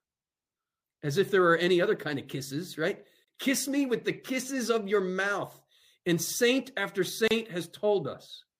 As if there are any other kind of kisses, right? Kiss me with the kisses of your mouth. And saint after saint has told us